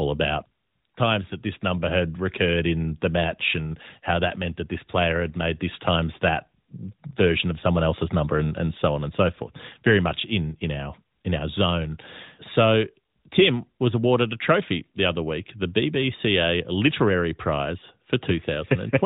about times that this number had recurred in the match and how that meant that this player had made this times that version of someone else's number and, and so on and so forth. Very much in in our in our zone. So Tim was awarded a trophy the other week, the BBCA Literary Prize for 2020,